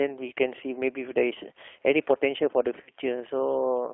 then we can see maybe if there's any potential for the future so